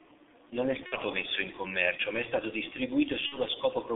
Non è stato messo in commercio ma è stato distribuito solo a scopo